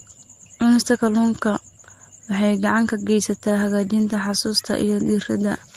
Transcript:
Cunista kalluunka waxay gacan ka geysataa hagaajinta xusuusta iyo diiradda